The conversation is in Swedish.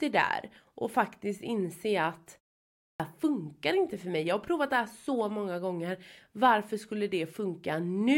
det där och faktiskt inse att här funkar inte för mig. Jag har provat det här så många gånger. Varför skulle det funka nu